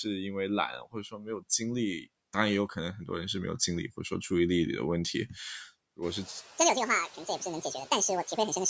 是因为懒或者说没有精力，当然也有可能很多人是没有精力或者说注意力的问题。如果是真的有这个话，可能这也不是能解决的。但是我体会很深的